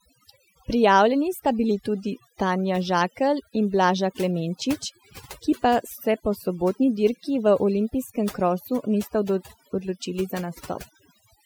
Prijavljeni sta bili tudi Tanja Žakelj in Blaža Klemenčič, ki pa se po sobotni dirki v olimpijskem krosu nista odločili za nastop.